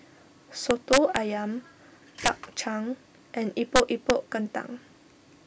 Soto Ayam Bak Chang and Epok Epok Kentang